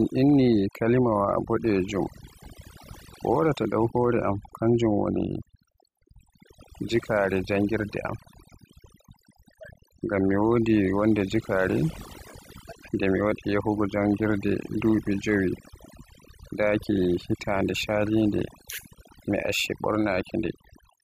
inni kalimawa boɗejum ko waraata dow hore am kanjum woni jikaare janngirde am. Ngam mi wodi wonde jikaare nde mi wadi yahugo janngirde duɓi jowe, daaki hitande challinde mi acci ɓornaaki nde.